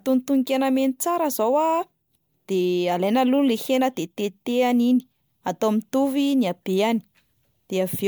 tonotonon-kena mety tsara zao a, de alaina aloha le hena de tetehana iny, atao mitovy ny habeany, de avy